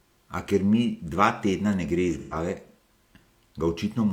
A ker mi dva tedna ne gre iz glave, ga očitno